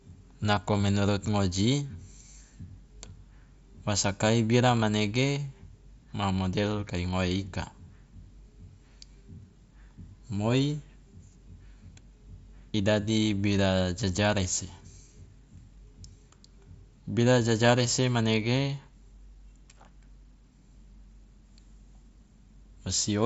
Nako menurut ngoji wa sakai bira manege ma model kai ngoe ika, moi i dadi bira jajarese, bira jajarese manege wo si